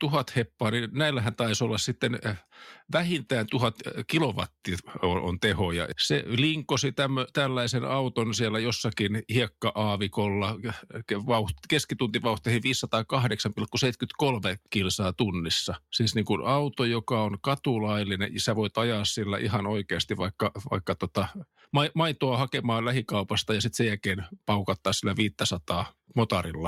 tuhat heppaa, niin näillähän taisi olla sitten eh, vähintään tuhat äh, kilowatti on, on teho ja se linkosi tämmö, tällaisen auton siellä jossakin hiekka-aavikolla äh, keskituntivauhteihin 508,73 kilsaa tunnissa. Siis niin kuin auto, joka on katulaillinen ja niin sä voit ajaa sillä ihan oikeasti vaikka, vaikka tota, maitoa hakemaan lähikaupasta ja sitten sen jälkeen paukattaa sillä 500 motarilla.